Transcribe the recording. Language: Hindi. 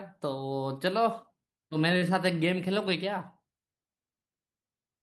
तो चलो तो मेरे साथ एक गेम खेलोगे क्या